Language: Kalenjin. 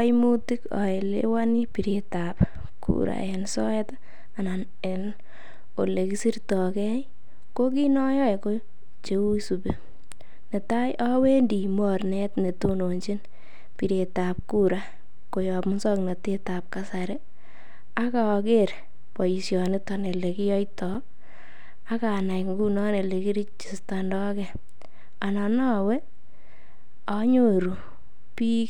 koimutik oelewonii bireet ab kura en soet anan olekisirtgee ko kiit noyoe ko cheisubi, netaai owendii morneet netononchin bireet ab kura koyoob muswoknotet ab kasari ak ogeer boishoniton elegiyoitoo aganai ingunon elekirigistonogee, anan owee onyoru biik